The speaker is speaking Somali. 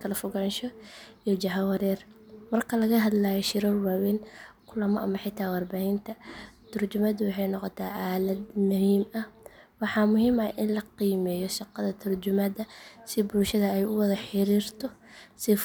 kala fogaansho iyo jahawareer. Marka laga hadlayo shirar waaweyn, kulamo ama xitaa warbaahinta, tarjumaaddu waxay noqotaa aalad muhiim ah. Waxa muhiim ah in la qiimeeyo shaqada tarjumaadda si bulshada ay u wada xiriirto si